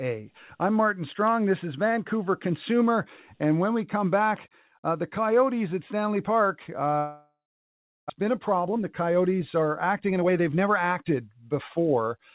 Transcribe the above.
I'm Martin Strong. This is Vancouver Consumer. And when we come back, uh, the coyotes at Stanley Park, uh, been a problem. The coyotes are acting in a way they've never acted before.